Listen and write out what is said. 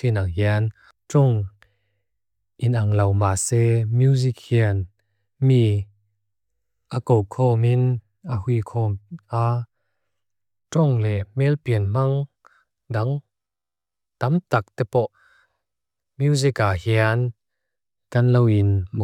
Antichinangian. Chong inang lau mase. Music hian. Mi. Ako ko min. Ahui ko ah. Chong le. Melpienmang. Dang. Tam tak tepo. Music ahian. Kanlawin